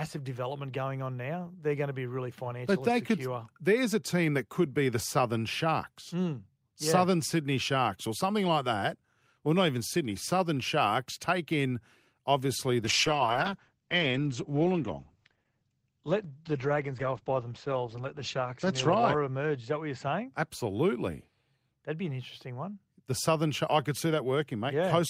massive development going on now, they're going to be really financially but they secure. Could, there's a team that could be the Southern Sharks, mm, yeah. Southern Sydney Sharks, or something like that. Well, not even Sydney, Southern Sharks take in obviously the Shire and Wollongong. Let the Dragons go off by themselves and let the Sharks That's and the right. emerge. Is that what you're saying? Absolutely. That'd be an interesting one. The southern shark. I could see that working, mate. Yeah. Coast,